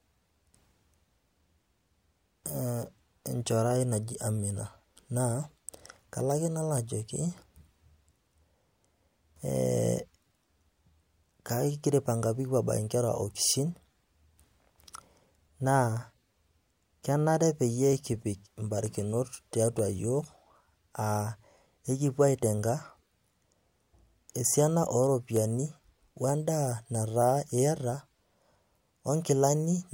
enchore ai naji Amina. Kalo ake nalo aajoki, kengira aipang'a pee kipuo abaiki i nkera okishin, naa kenare peyie kipik imbarikinot tiatu iyiok, aa ekipuo aiteng'a esiana oo iropiani we endaa nataa iata o nkilaani